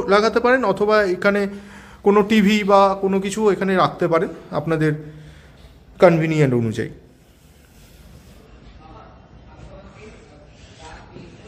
লাগাতে পারেন অথবা এখানে কোনো টিভি বা কোনো কিছু এখানে রাখতে পারেন আপনাদের কনভিনিয়েন্ট অনুযায়ী